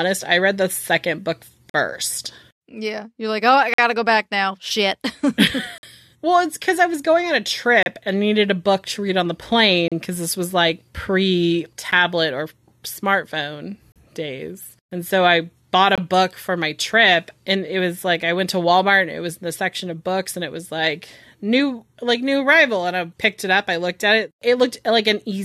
honest, I read the second book first. Yeah. You're like, oh, I gotta go back now. Shit. well, it's because I was going on a trip and needed a book to read on the plane because this was like pre tablet or smartphone days. And so I bought a book for my trip and it was like I went to Walmart and it was in the section of books and it was like new like new arrival and I picked it up. I looked at it. It looked like an easy